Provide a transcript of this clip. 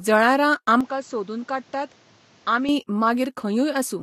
जळारां आमकां सोदून काडटात, आमी मागीर खंयूय आसूं.